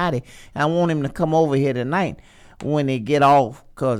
toddy. I want him to come over here tonight when they get off, cause